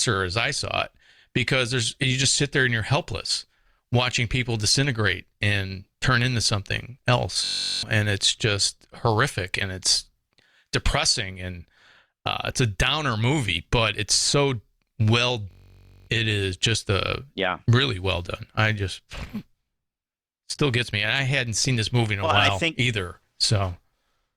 as I saw it because there's you just sit there and you're helpless watching people disintegrate and turn into something else, and it's just horrific and it's depressing and uh, it's a downer movie, but it's so well done. It is just a yeah, really well done. I just still gets me. And I hadn't seen this movie in a well, while I think, either. So